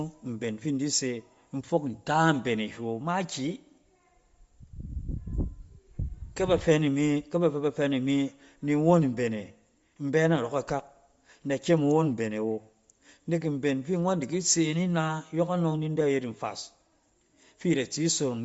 mben fi in dise in fok nta mbene hywe awo makiyi. Kɛ ba fɛni mi, kɛ ba fɛ ba fɛ ni mi ni in won mben e in bɛ narɔ kakak, in da kyem in won mben e wo. Nek mben fi ngɔn di ki tse ni na yɔkɔnɔng ni in da yet nfas, fi ida tsi sonong